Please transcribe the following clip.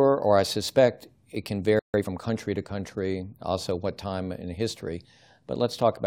or I suspect, it can vary from country to country, also what time in history. But let's talk about